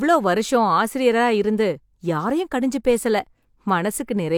இவ்ளோ வருஷம் ஆசிரியரா இருந்து யாரையும் கடிஞ்சு பேசல, மனசுக்கு